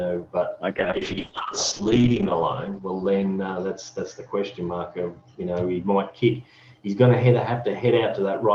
know. But okay. if he does leave him alone, well, then uh, that's that's the question mark of you know he might kick. He's going to have to head out to that right